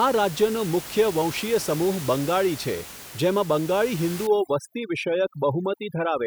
આ રાજ્યનો મુખ્ય વંશીય સમૂહ બંગાળી છે, જેમાં બંગાળી હિન્દુઓ વસ્તી વિષયક બહુમતી ધરાવે